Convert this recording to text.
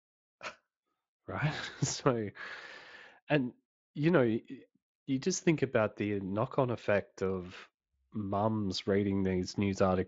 right? so, and, you know, you just think about the knock on effect of mums reading these news